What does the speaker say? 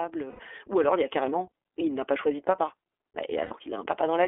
table Ou alors il y a carrément, il n'a pas choisi de papa. Bah, et alors qu'il a un papa dans la